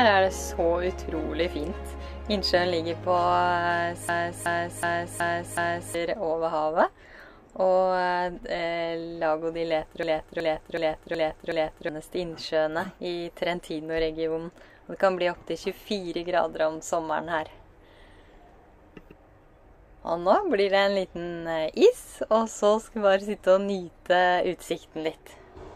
utrolig fint. Innsjøen ligger på meter over havet. Og eh, Lago di Letro reneste innsjøene i Trentino-regionen. det kan bli opptil 24 grader om sommeren her. Og nå blir det en liten eh, is, og så skal vi bare sitte og nyte utsikten litt.